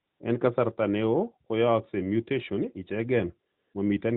En aksarta neo koyogsei mutations ichegen momiten